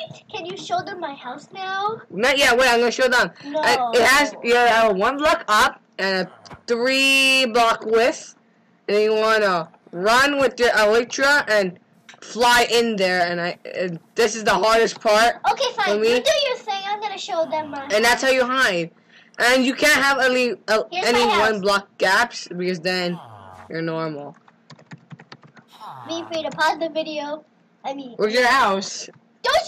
Wait, can you show them my house now? Not yet. Wait, I'm gonna show them. No. I, it has you have one block up and a three block width, and you wanna run with your elytra and fly in there. And I and this is the hardest part. Okay, fine. You do your thing. I'm gonna show them my. And that's how you hide. And you can't have any uh, any one block gaps because then you're normal. Be free to pause the video. I mean. Where's your house? Don't